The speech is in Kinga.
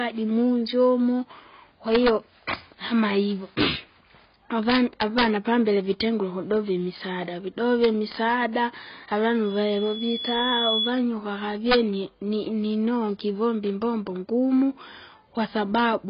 dimunzi umo. Kwahiyo kama ivo avani- avana pambele vitengure ukudova imisada, vidove imisada, avanu vae vovita uvanyuka kavyenye ni- ni- ninongi ivomba imbombo ngumu. kwasababu